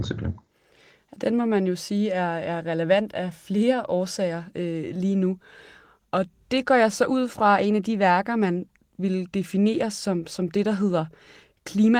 simpelthen. Den må man jo sige er, er relevant af flere årsager øh, lige nu. Og det går jeg så ud fra en af de værker, man vil definere som, som det, der hedder